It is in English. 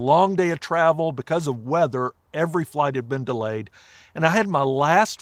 long day of travel because of weather. Every flight had been delayed. And I had my last